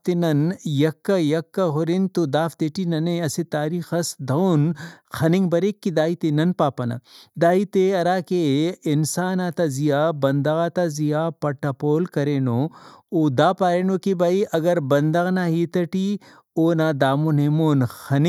نن یکہ یکہ ہُرن تو دافتے ٹی ننے اسہ تاریخس دہن خننگ بریک کہ ہیتے نن پاپنہ داہیتے ہراکہ انساناتا زیہا بندغاتا زیہا پٹ ءَ پول کرینو او دا پارینو کہ بھئی اگر بندغ نا ہیت ٹی اونا دامون ایمون